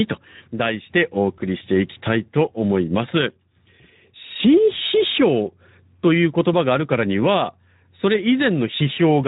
と題してお送りしていきたいと思います。新批評という言葉があるからには、それ以前の批評